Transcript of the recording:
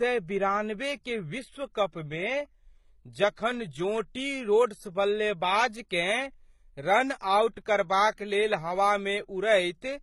सए बिरानबे के विश्व कपमे जखन जोंटी रोड्स बल्लेबाजकेँ रन आउट करबाक लेल हवामे उड़ैत